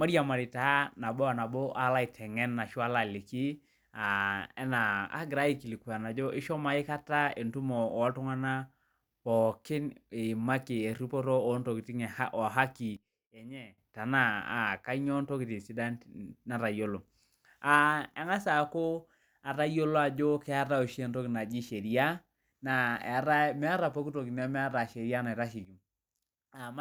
Mariamari taa naboonabo paloaliki enaa agirai aikilikuani ajo ishomo akata entumo naikilikwanaki ltunganak esidano ontokitin ohaki enye na kanyio ntokitin sidan natayiolo atangasa ayiolou ajo eetae oshi entoki naji sheria na meeta pooki toki nemeta sheria naitasheki